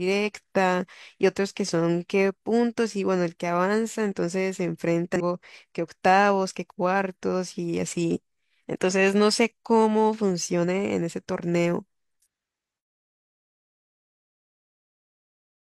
directa, y otros que son que puntos, y bueno, el que avanza, entonces se enfrentan, luego que octavos, que cuartos, y así. Entonces no sé cómo funcione en ese torneo.